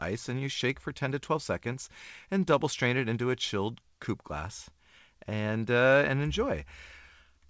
ice and you shake for 10 to 12 seconds and double strain it into a chilled coupe glass and, uh, and enjoy